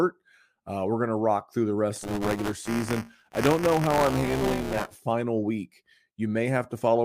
uh, we're going to rock through the rest of the regular season. I don't know how I'm handling that final week. You may have to follow